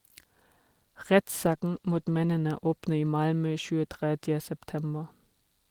Rettssaken mot mennene åpner i Malmö 23. september.